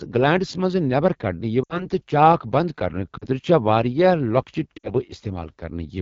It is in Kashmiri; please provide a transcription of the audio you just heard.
گٕلینٛڑٕ منٛزٕ نیٚبر کڑنہٕ یِوان، تہٕ چاک بنٛد کرنہٕ خٲطرٕ چھےٚ واریاہ لۄکچہِ ٹیبہٕ اِستعمال کرنہٕ